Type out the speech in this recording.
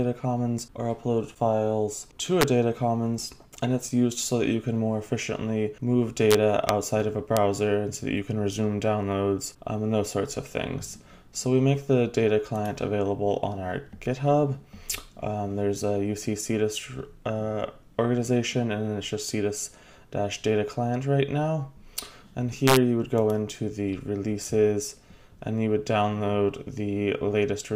commons or upload files to a data commons and it's used so that you can more efficiently move data outside of a browser and so that you can resume downloads um, and those sorts of things. So we make the data client available on our GitHub. Um, there's a UC CDIS uh, organization and it's just CDIS dash data client right now. And here you would go into the releases and you would download the latest